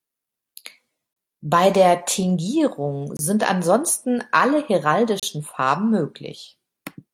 Bei der Tingierung sind ansonsten alle heraldischen Farben möglich.